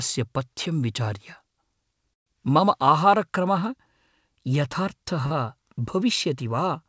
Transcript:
पथ्यं विचार्य, मम आहारक्रमः यथार्थः भविष्यति वा